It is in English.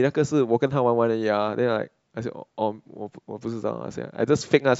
那个是我跟她玩玩而已 ah then like I say um 我我不知道 I say I just fake ah